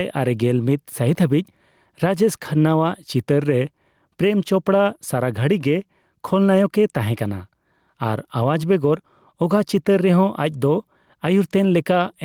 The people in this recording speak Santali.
ᱟᱨᱮᱜᱮᱞ ᱢᱤᱛ ᱥᱟ.ᱦᱤᱛ ᱦᱟᱹᱵᱤᱡ ᱨᱟᱡᱮᱥ ᱠᱷᱟᱱᱱᱟᱣᱟᱜ ᱪᱤᱛᱟᱹᱨ ᱨᱮ, ᱯᱨᱮᱢ ᱪᱳᱯᱲᱟ ᱥᱟᱨᱟᱜᱷᱟᱲᱤ ᱜᱮ ᱠᱷᱚᱞ ᱱᱟᱭᱚᱠ ᱮ ᱛᱟᱦᱮᱸ ᱠᱟᱱᱟ ᱟᱨ ᱟᱣᱟᱡᱽ ᱵᱮᱜᱚᱨ ᱚᱠᱟ ᱪᱤᱛᱟᱹᱨ ᱨᱮᱦᱚᱸ ᱟᱡᱫᱚ ᱟᱭᱩᱨᱛᱮᱱ ᱞᱮᱠᱟ